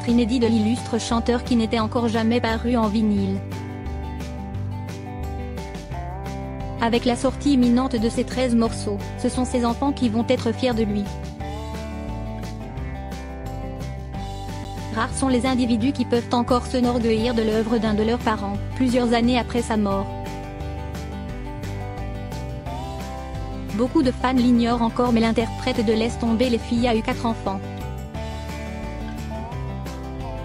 inédits de l'illustre chanteur qui n'était encore jamais paru en vinyle. Avec la sortie imminente de ces 13 morceaux, ce sont ses enfants qui vont être fiers de lui. Rares sont les individus qui peuvent encore s'enorgueillir de l'œuvre d'un de leurs parents, plusieurs années après sa mort. Beaucoup de fans l'ignorent encore mais l'interprète de Laisse tomber les filles a eu quatre enfants.